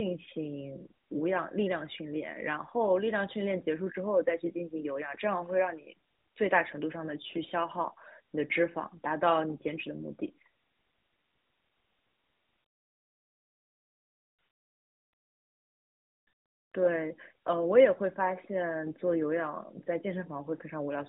进行无氧力量训练，然后力量训练结束之后再去进行有氧，这样会让你最大程度上的去消耗你的脂肪，达到你减脂的目的。对，呃，我也会发现做有氧在健身房会非常无聊，